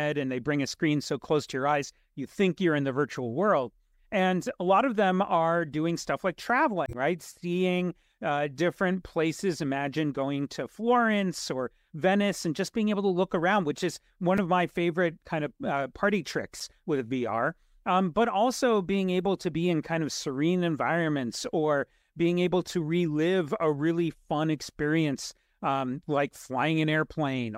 head and they bring a screen so close to your eyes, you think you're in the virtual world. And a lot of them are doing stuff like traveling, right? Seeing uh, different places. Imagine going to Florence or Venice and just being able to look around, which is one of my favorite kind of uh, party tricks with VR. Um, but also being able to be in kind of serene environments or being able to relive a really fun experience um, like flying an airplane